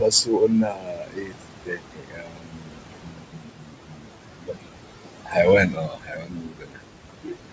فاسو قلنا إيه تاني آم، م- م- م- م- جماد حيوان اه حيوان وجماد أوكي